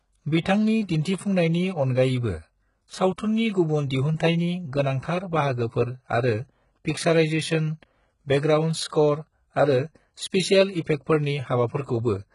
बिथांनि दिन्थिफुंनायनि अनगायैबो, सावथुननि गुबुन दिहुन्थायनि गोनांथार बाहागोफोर आरो पिक्साराइजेसन, बेकग्राउन्ड स्क'र आरो स्पेसेल इफेक्टफोरनि हाबाफोरखौबो